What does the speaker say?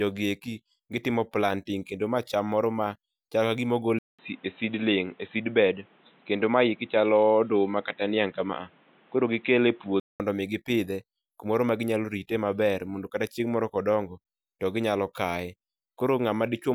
jogi eki gitimo planting kendo ma cham moro ma chal kagima ogol e seedling, e seedbed kendo ma chalo oduma kata niang' kama, Koro gikelo e puodho mondo gipidhe kamoro ma ginyalo rite maber mondo kata chieng' moro ka gidongo to ginyalo kaye. Koro ngama dichuo